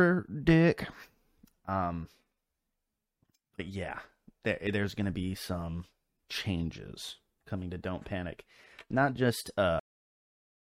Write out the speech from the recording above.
Dick. Um, but yeah, there, there's going to be some changes coming to Don't Panic not just a